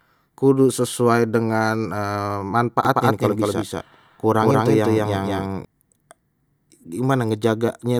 kudu sesuai dengan manfaatnye kalau bisa kurangin tuh yang yang gimana ngejaganye